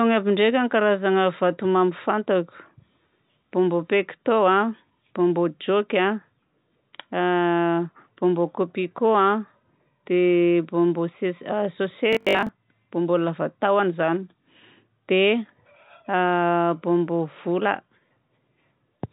aby ndraika ny karazagna vatomamy fantako: bômbô pecto a, bômbô joke a, a bômbô kopiko a, dia bômbô sesi- sôsety a, bombô lava tahony zany, dia a bômbô vola.